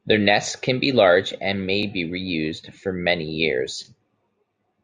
Their nests can be large and may be reused for many years.